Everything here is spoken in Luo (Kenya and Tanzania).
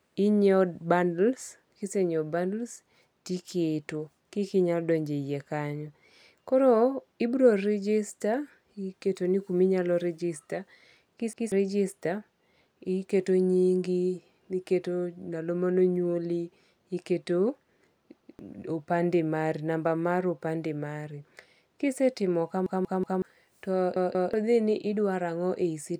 inyiewo bundles kisenyiewo bundles tiketo koka inyalo donjo e yie kanyo, koro ibro register iketo kuma inyalo register kise register iketo nyingi, iketo ndalo mane onyuoli, iketo ndalo mana, number mar opande mari kisetimo kamano to ibrothi ni idwaro ango' e